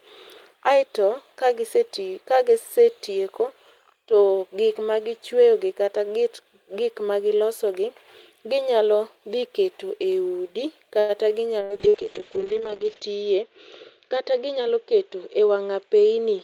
Aeto ka ka gisetieko, to gik magichweyo gi kata git gik magiloso gi ginyalo dhi keto e udi kata ginyalo dhi keto kuonde magitiye. Kata ginyalo keto e wang' apeyni,